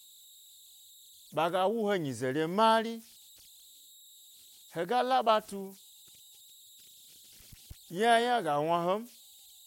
ɓaga wu he nyize re mari hega laɓa tu yna yna ga wna hen